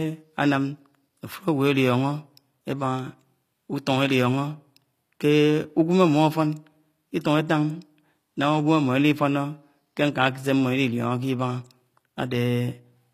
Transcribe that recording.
alańam áfulo aǵwo éliono ébana, Útun eliọnọ ké úgwén ámmo afo̱. Itun etán ńahá ugwém ámo ánifóno ke nkán áke se ámo áliliónoke Ibaha ád